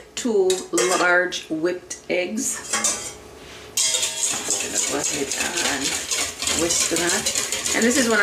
two large whipped eggs. I'm gonna go ahead and whisk that and this is one